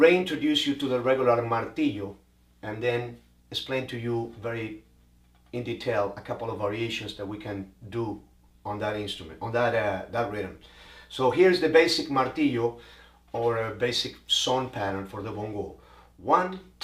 reintroduce you to the regular martillo and then explain to you very in detail a couple of variations that we can do on that instrument, on that, uh, that rhythm. So here's the basic martillo or a basic son pattern for the bongo. One